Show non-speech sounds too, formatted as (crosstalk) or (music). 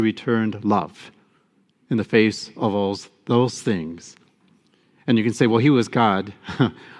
returned love in the face of all those things. And you can say, well, he was God. (laughs)